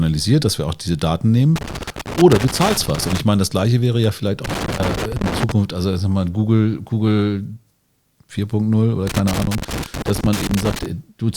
personalisiert, dass wir auch diese Daten nehmen. Oder du zahlst was. Und ich meine, das gleiche wäre ja vielleicht auch äh, in Zukunft, also sag mal, Google, Google 4.0 oder keine Ahnung, dass man eben sagt, äh, du